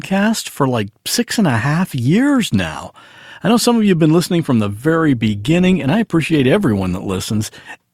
podcast for like six and a half years now. I know some of you have been listening from the very beginning, and I appreciate everyone that listens,